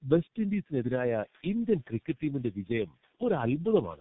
West ഇൻഡീസിനെതിരായ Indian cricket ടീമിന്റെ വിജയം ഒരു അത്ഭുതമാണ്.